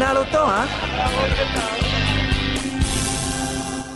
panalo to ha?